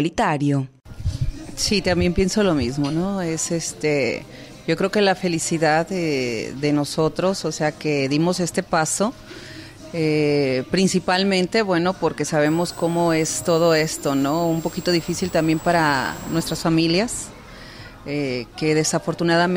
igualitario. Sí, también pienso lo mismo, ¿no? Es este yo creo que la felicidad de, nosotros, o sea, que dimos este paso, eh, principalmente, bueno, porque sabemos cómo es todo esto, ¿no? Un poquito difícil también para nuestras familias, eh, que desafortunadamente